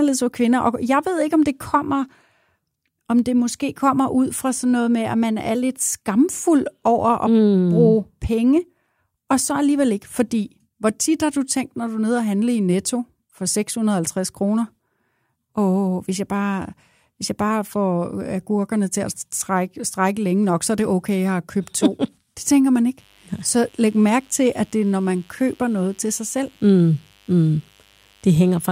anderledes for kvinder. Og jeg ved ikke, om det kommer om det måske kommer ud fra sådan noget med, at man er lidt skamfuld over at mm. bruge penge, og så alligevel ikke, fordi hvor tit har du tænkt, når du er nede og handle i Netto for 650 kroner, og hvis jeg bare, hvis jeg bare får agurkerne til at strække, strække længe nok, så er det okay, jeg har købt to. det tænker man ikke. Så læg mærke til, at det er, når man køber noget til sig selv. Mm. Mm det hænger